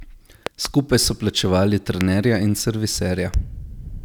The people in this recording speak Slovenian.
Skupaj so plačevali trenerja in serviserja.